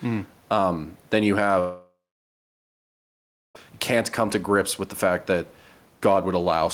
Mm. Um, then you have can't come to grips with the fact that God would allow